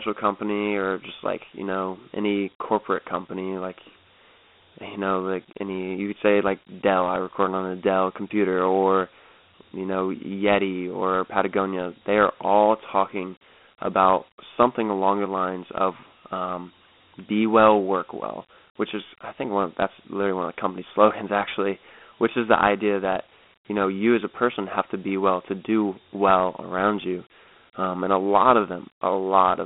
company, or just like, you know, any corporate company, like, you know, like any, you could say like Dell, I record on a Dell computer, or, you know, Yeti or Patagonia, they are all talking about something along the lines of um, be well, work well, which is, I think, one of, that's literally one of the company's slogans, actually, which is the idea that, you know, you as a person have to be well to do well around you. Um, and a lot of them, a lot